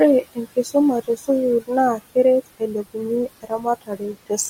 Ore enkisuma te school naa keret ailepunyie eramatare te